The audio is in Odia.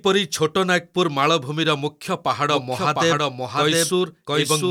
ଛୋଟ ନାଗ୍‍ପୁର୍ ମାଳଭୂମିର ମୁଖ୍ୟ ପାହାଡ଼ ମହାଦେବ୍, କୈସୁର୍ ଏବଂ